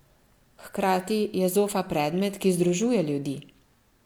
Hkrati je zofa predmet, ki združuje ljudi.